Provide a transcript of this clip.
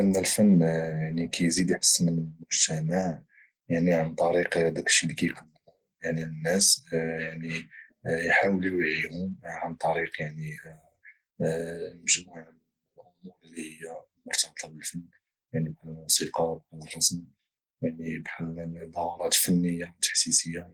ان الفن كي يزيد يحسن المجتمع يعني عن طريق ذاك الشيء اللي كايقدمه الناس يعني حاولوا يوعيهم عن طريق مجموعه من الامور اللي هي مرتبطه بالفن يعني بحال الموسيقى بحال الرسم يعني بحال دورات فنيه تحسيسيه